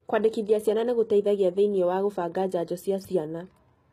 Kũandĩkithia ciana nĩ gũteithagia thĩiniĩ wa gũbanga njanjo cia ciana.